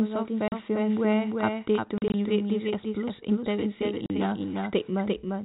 providing software and firmware update to mean way these exploits Intel said in A statement